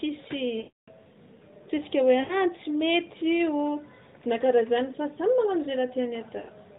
tsisy tsisy ke hoe: aaa tsy mety io o na karaha zany fa samy magnano zay raha tiany hata.